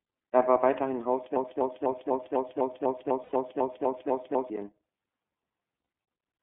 Er war weiterhin Hauslehrer Studien.